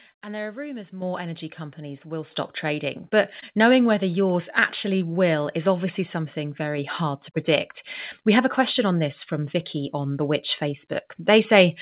and there are rumours more energy companies will stop trading. But knowing whether yours actually will is obviously something very hard to predict. We have a question on this from Vicky on The Which Facebook. They say,